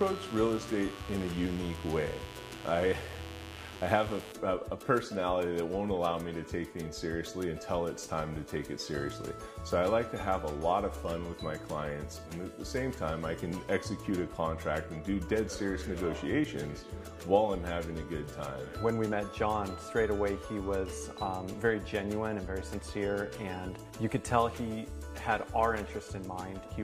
approach real estate in a unique way. I I have a, a, personality that won't allow me to take things seriously until it's time to take it seriously. So I like to have a lot of fun with my clients, and at the same time, I can execute a contract and do dead serious negotiations while I'm having a good time. When we met John, straight away he was um, very genuine and very sincere, and you could tell he had our interest in mind. He